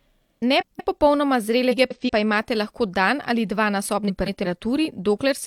Ne popolnoma zrele fige pa imate lahko dan ali dva na sobni temperaturi, dokler